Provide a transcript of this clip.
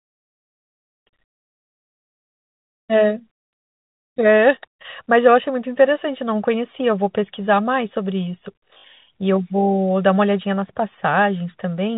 É, é. Mas eu achei muito interessante, não conhecia. Eu vou pesquisar mais sobre isso. E eu vou dar uma olhadinha nas passagens também.